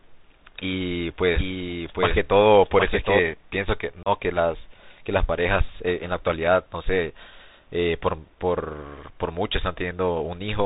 y pues más que todo por eso es que pienso que no, que las, que las parejas eh, en la actualidad, no sé, eh, por, por, por mucho están teniendo un hijo,